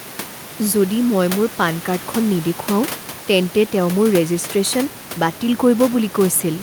যদি মই মোৰ পান কাৰ্ডখন নেদেখুৱাও তেন্তে তেওঁ মোৰ ৰেজিষ্ট্ৰেচন বাতিল কৰিব বুলি কৈছিল।